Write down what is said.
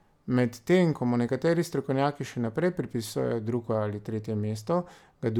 Medtem ko mu nekateri strokovnjaki še naprej pripisujejo drugo ali tretje mesto, ga